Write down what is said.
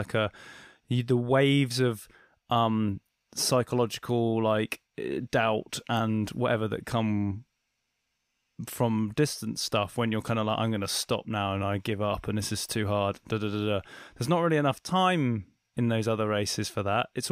like a the waves of um psychological like eh, doubt and whatever that come from distance stuff when you're kind of like i'm going to stop now and i give up and this is too hard da, da, da, da. there's not really enough time in those other races for that it's